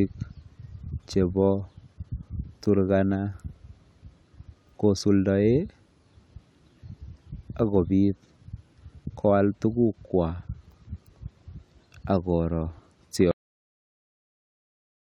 chepa Turkana kosuldae akopit koal tugukwak ak koro tiang'ik.